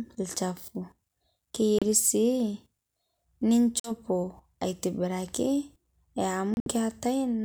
lchafuu. Keyeeri sii nichoopo aitibiraki amu keetai